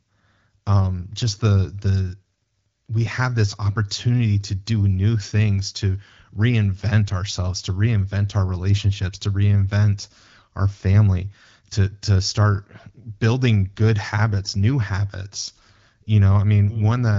um, just the the we have this opportunity to do new things to reinvent ourselves to reinvent our relationships to reinvent our family to to start building good habits new habits you know i mean mm-hmm. one that